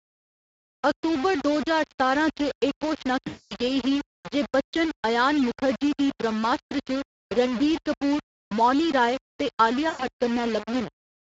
अक्तूबर दो ज्हार सतारां च, एह् घोशना गेई ही जे बच्चन अयान मुखर्जी दी ब्रह्मास्त्र च रणबीर कपूर, मौनी राय ते आलिया भट्ट कन्नै लभङन।